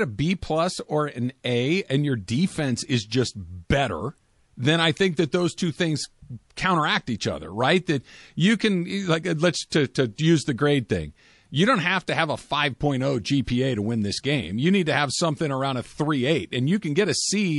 a B plus or an A and your defense is just better, then I think that those two things counteract each other, right? That you can like let's to to use the grade thing you don't have to have a 5.0 GPA to win this game. You need to have something around a 3.8, and you can get a C